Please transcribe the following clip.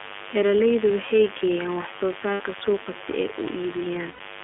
Beeraleydu waxay geeyaan wax soo saarka suuqa si ay u iibiyaan.